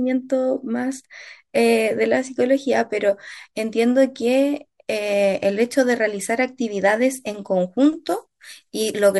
conocimiento más eh, de la psicología, pero entiendo que eh, el hecho de realizar actividades en conjunto y